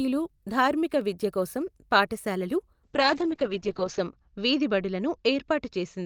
ధార్మిక విద్య కోసం పాఠశాలలు, ప్రాథమిక విద్య కోసం వీధి బడులను ఏర్పాటు చేసింది.